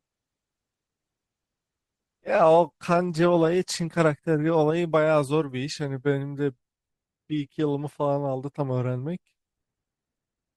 Ya o kanji olayı, Çin karakteri olayı bayağı zor bir iş. Hani benim de bir iki yılımı falan aldı tam öğrenmek.